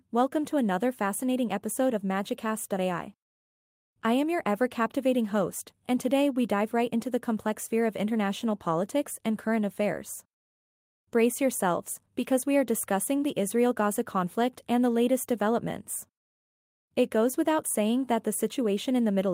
welcome to another fascinating episode of Magicast.ai. I am your ever captivating host, and today we dive right into the complex sphere of international politics and current affairs. Brace yourselves, because we are discussing the Israel Gaza conflict and the latest developments. It goes without saying that the situation in the Middle